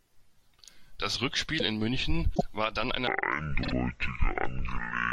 Das Rückspiel in München war dann eine eindeutige